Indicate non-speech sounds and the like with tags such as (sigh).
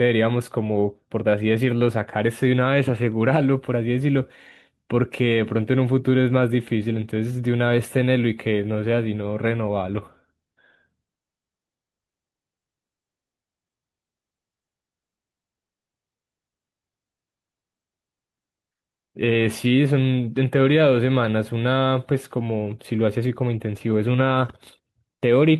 deberíamos como, por así decirlo, sacar esto de una vez, (laughs) asegurarlo, por así decirlo, porque de pronto en un futuro es más difícil, entonces de una vez tenerlo y que no sea sino renovarlo. Eh, sí, son en teoría dos semanas. Una, pues como si lo hace así como intensivo, es una teórica.